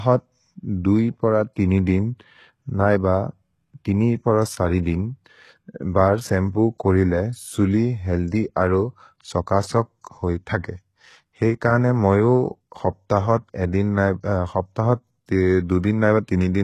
दुइ पर तिनि दिन्, नै ब तिनि पर सरि दिन् बर् सम्पु कोरि ले, सुलि हेल्दि अरो सकसक् होइ थके। हेइ कने मजो हप्तहत् दु दिन्, नै ब तिनि